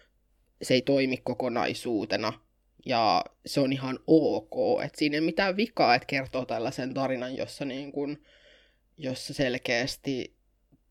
se ei toimi kokonaisuutena, ja se on ihan ok, että siinä ei mitään vikaa, että kertoo tällaisen tarinan, jossa, niin kuin, jossa selkeästi,